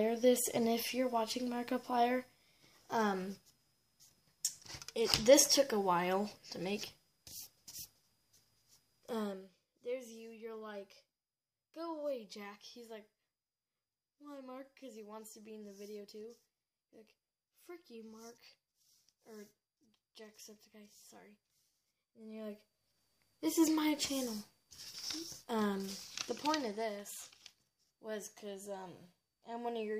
this, and if you're watching Markiplier, um, it, this took a while to make, um, there's you, you're like, go away Jack, he's like, why Mark, because he wants to be in the video too, like, frick you, Mark. Or Jacksepticeye, sorry. And you're like, this is my channel. Um, the point of this was because um, I'm one of your